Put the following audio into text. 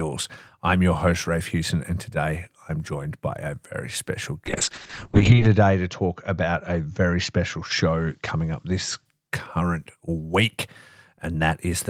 Feels. I'm your host, Rafe Houston, and today I'm joined by a very special guest. We're here today to talk about a very special show coming up this current week, and that is the